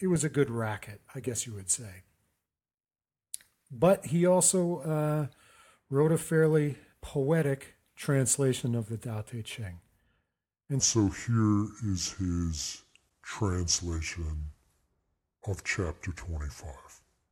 it was a good racket, I guess you would say. But he also uh, wrote a fairly poetic translation of the Tao Te Ching, and so here is his translation of chapter twenty-five.